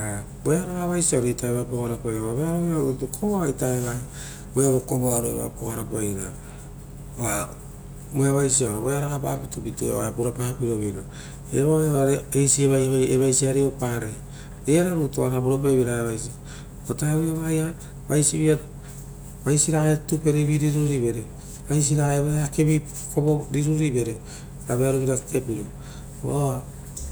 voearaga voreavoia pogara pairara ora voea vokovoaro evoia pogara pairara oaiava osioa voia ragapa pitupitu eva oa purapa pi roveira. Oaeva oaia eisi evaisiia reo parai evara rutu oara pura paiveira evaisi ovutaro vuia vaisi ragaia totoperi rirurivere oo vaisiragaia eakevi rirurivere ra vearovira kekepiro vao oa